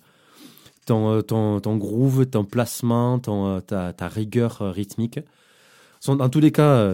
ton, ton, ton groove, ton placement, ton, ta, ta rigueur euh, rythmique. Dans tous les cas, euh,